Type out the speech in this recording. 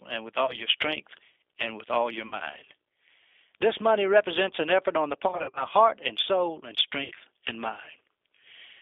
and with all your strength, and with all your mind. This money represents an effort on the part of my heart and soul and strength and mind.